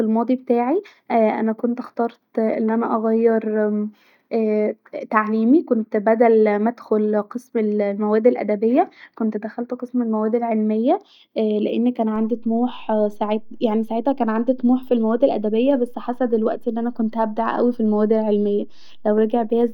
الماضي بتاعي انا كنت اخترت أن انا اغير اااا تعليمي كنت بدل ما ادخل قسم المواد الادبيه كنت دخلت قسم المواد العلميه لان كان عندي ااا طموح ساعتها وكان عندي طموح في المواد الادبيه بس حسب الوقت كنت هبدع اوي في المواد العلميه لو رجع بيا